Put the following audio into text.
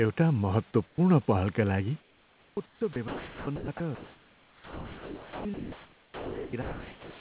एउटा महत्त्वपूर्ण पहलका लागि उच्च व्यवस्थापनबाट समर्थनको कमीले मलाई निराश महसुस